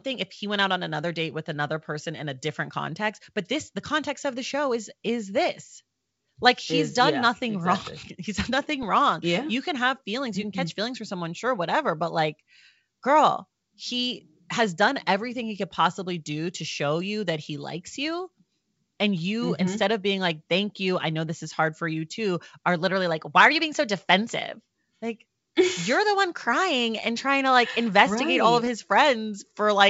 thing if he went out on another date with another person in a different context, but this the context of the show is is this. Like he's is, done yeah, nothing exactly. wrong. he's done nothing wrong. Yeah. You can have feelings. You can catch mm-hmm. feelings for someone, sure, whatever. But like, girl, he has done everything he could possibly do to show you that he likes you. And you, mm-hmm. instead of being like, thank you, I know this is hard for you too, are literally like, why are you being so defensive? Like, you're the one crying and trying to like investigate right. all of his friends for like